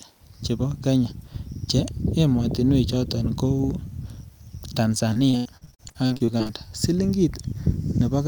chebo kenya Che emotinwenchoto kou Tanzania ak Uganda silingit nebo